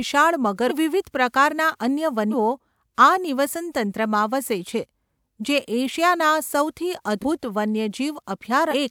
વિશાળ મગરો વિવિધ પ્રકારના અન્ય વન્યજીવો આ નિવસનતંત્રમાં વસે છે, જે એશિયાના સૌથી અદભૂત વન્યજીવ અભયારણ્યોમાંનું એક